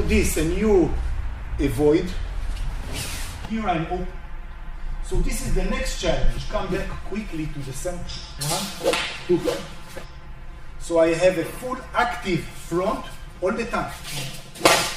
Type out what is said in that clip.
this and you a void. Here I'm open. So this is the next challenge. Come back quickly to the center. One, two. So I have a full active front all the time.